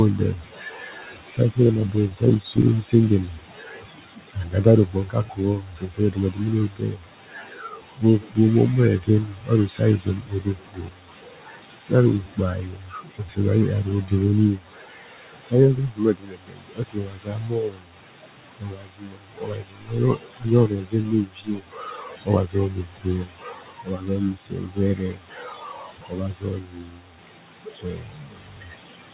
bhoda sase bhareme adon sa hiso senjene sadada ro okpo okakubho so dema deme nebe okpo mohumo bheven bharosaizoim ora okpo sara okpo ayina, rofem ani aro demene sayen nta rofem ara rodemene egba o egba asum obhazi ahumor obhazio, obhazi monyi onor bheven bhevio obhazi onyi okpo obhazi onyi iso ozere obhazi onyii ee